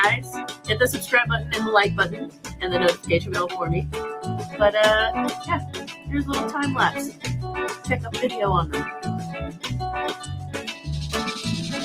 guys. Hit the subscribe button and the like button and the notification bell for me. But uh, yeah, here's a little time lapse. Check up video on them.